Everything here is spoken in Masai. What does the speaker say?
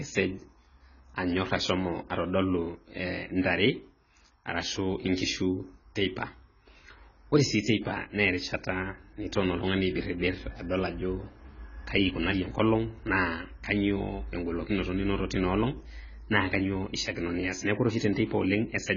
keseli. Anyor ashomo atodolu eh intare arashu inkishu teipa. Ore sii teipa naa erishata niton oltung'ani aibiribir adol ajo kai ikunari enkolong naa kanyoo engolokinoto ninoto tinaolong naa kanyoo eishakino niash, neaku ore oshi te nteipa oleng esaj